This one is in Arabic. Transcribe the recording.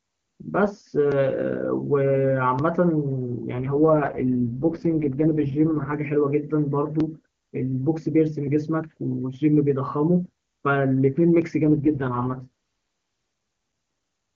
بس آه، وعامة يعني هو البوكسنج بجانب الجيم حاجة حلوة جدا برضو البوكس بيرسم جسمك والجيم بيضخمه فالاتنين ميكس جامد جدا عامة